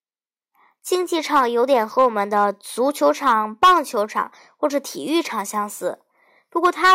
竞技场有点和我们的足球场、棒球场或者体育场相似，不过它